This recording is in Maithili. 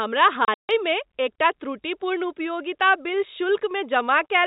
हमरा हालहि मे एकटा त्रुटिपूर्ण उपयोगिता बिल शुल्कमे जमा कयल